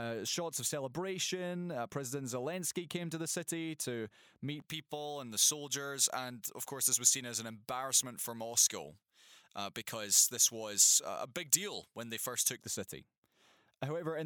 uh, shots of celebration. Uh, President Zelensky came to the city to meet people and the soldiers, and of course, this was seen as an embarrassment for Moscow. Uh, because this was uh, a big deal when they first took the city. However, in